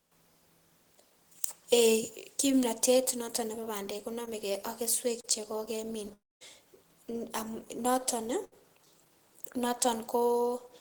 Kimnotet chebo bandek konamekei ak keswek che kokemin, noton